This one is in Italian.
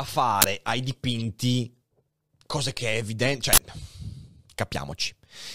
fare ai dipinti cose che è evidente, cioè capiamoci